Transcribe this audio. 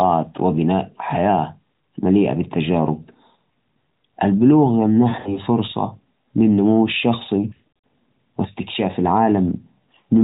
أفتكر أن التوازن بين المرح